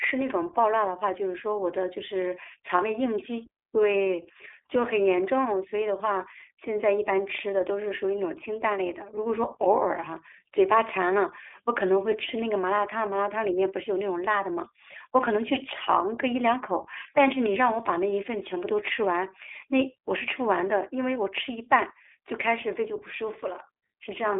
吃那种爆辣的话，就是说我的就是肠胃应激对就很严重，所以的话，现在一般吃的都是属于那种清淡类的。如果说偶尔哈、嘴巴馋了，我可能会吃那个麻辣烫，麻辣烫里面不是有那种辣的吗？我可能去尝个一两口，但是你让我把那一份全部都吃完，那我是吃不完的，因为我吃一半就开始胃就不舒服了，是这样